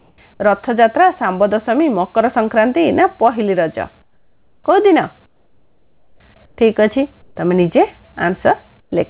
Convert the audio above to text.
ରଥଯାତ୍ରା ଶାମ୍ବ ଦଶମୀ ମକର ସଂକ୍ରାନ୍ତି ନା ପହିଲି ରଜ କେଉଁ ଦିନ ଠିକ୍ ଅଛି ତୁମେ ନିଜେ ଆନ୍ସର୍